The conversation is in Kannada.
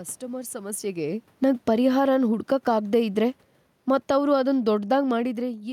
ಕಸ್ಟಮರ್‌ ಸಮಸ್ಯೆಗೆ ನಂಗ್ ಪರಿಹಾರನ್ ಹುಡುಕಕ್ ಆಗ್ದೇ ಇದ್ರೆ ಮತ್ ಅವ್ರು ಅದನ್ ದೊಡ್ಡದಾಗ್ ಮಾಡಿದ್ರೆ ಏನು